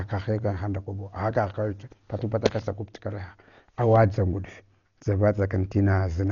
hakahkau hahan nda kwabu, agha kagh kaya puta pata ka sakwab karya. Awa dʒagantima zina